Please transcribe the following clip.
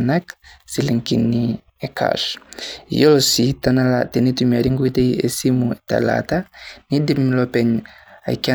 silingini e cash. Yoo sii tenetumiari nkotei e simu te laata nidiim loopeny aikena